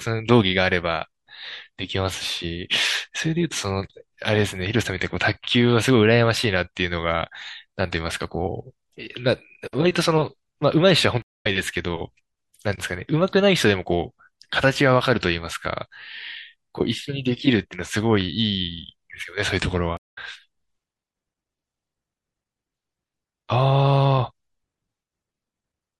その道着があれば、できますし、それで言うと、その、あれですね、ヒロさんみたいにこう卓球はすごい羨ましいなっていうのが、なんと言いますか、こう、えな、割とその、まあ、上手い人は本手いですけど、なんですかね、上手くない人でもこう、形がわかると言いますか、こう、一緒にできるっていうのはすごいいいですよね、そういうところは。あ